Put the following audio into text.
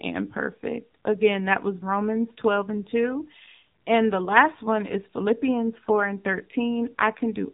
and perfect. Again, that was Romans 12 and 2. And the last one is Philippians 4 and 13. I can do